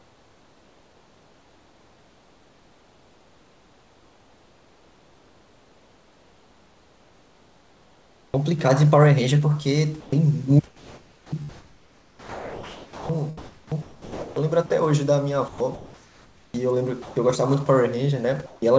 Complicado de Power Ranger porque tem muito, tem muito Power Ranger, então complica. Eu lembro até hoje da minha avó. que eu lembro que eu gostava muito de Power Ranger, né? E ela